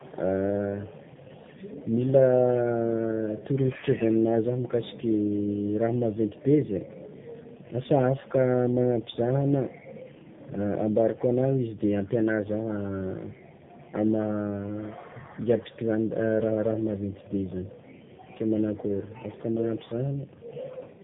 Mila torohevitra avy aminao zah mikasiky raha maventy be zay, asa afaka magnampy zah anao? Ambarako anao izy de ampiana zah amy maha hiatriky zany raha raha maventy be zany, ka manakôry afaka magnampy zah anao?